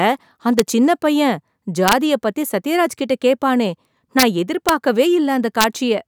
அந்த சின்ன பையன் ஜாதிய பத்தி சத்யராஜ் கிட்ட கேப்பானே, நான் எதிர்பாக்கவே இல்ல அந்த காட்சிய.